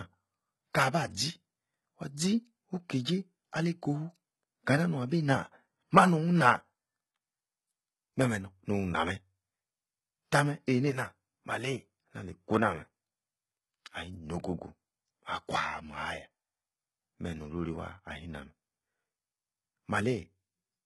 kaba-zi wazi-wukeijei aliko'h-fu kana-nuabi-nah. mah-nun-nah, meh-meh nun-nah-meh tah-meh einei-nah maleyi nali kuna meh ayi-no-go-go akwah-oh-mah-yah meh-meh no-rori-waah ah-yi-nah-meh. Maleiyi